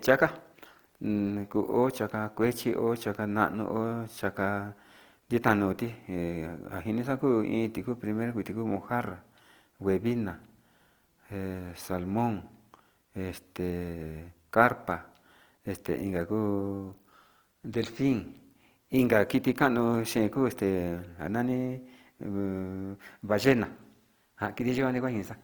chaka nekuo chaka kuechi ho chaka nano ho chaka nita noti he anjinaja kuu ku primero kuti njuu mojarra huevina he salmon este carpa este inka kuu delfin inka kiti kanuu kuu este a a nani nguu ballena njan kiti yikuan kuña ndixa'a